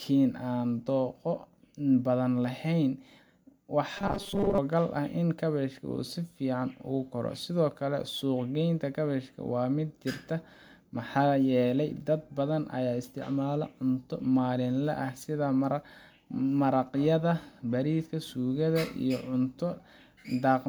aan dhooqo badan lahayn, waxaa suurtogal ah in kaabashka si fiican ugu koro. Sidoo kale, suuq-geynta kaabashka waa mid jirta maxaa yeelay dad badan ayaa u isticmaala cunto maalinle ah sida maraqyada, bariiska, suugada, iyo cunto